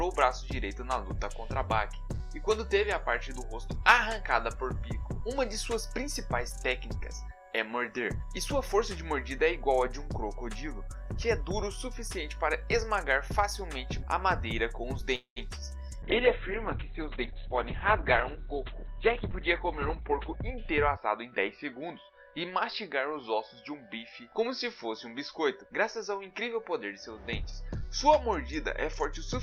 o braço direito na luta contra Buck e quando teve a parte do rosto arrancada por Pico. Uma de suas principais técnicas é morder, e sua força de mordida é igual à de um crocodilo, que é duro o suficiente para esmagar facilmente a madeira com os dentes. Ele afirma que seus dentes podem rasgar um coco. Jack podia comer um porco inteiro assado em 10 segundos, e mastigar os ossos de um bife como se fosse um biscoito, graças ao incrível poder de seus dentes. Sua mordida é forte o